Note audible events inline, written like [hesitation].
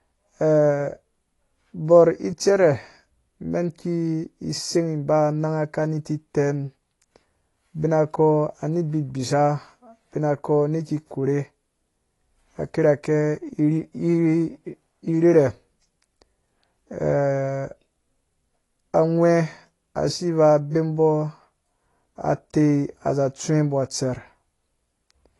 [hesitation] bɔr icɛrɛ mɛn ki seng iba ananga kani titɛn abina kɔ ani gbigbisha abinakɔ ani kikorhe akirake ri-i-ir-ri-irirhe [hesitation] angwɛ asiva bemu mboɔ atei aza tsuwe mbɔ atserh,